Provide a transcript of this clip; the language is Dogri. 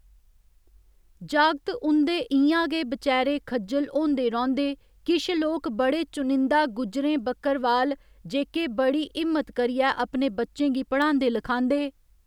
जागत उं'दे इ'यां गै बचैरे खज्जल होंदे रौंह्‌दे किश लोक बड़े चुनिंदा गुजरें बकरबाल जेह्‌के बड़ी हिम्मत करियै अपने बच्चें गी पढ़ांदे लखांदे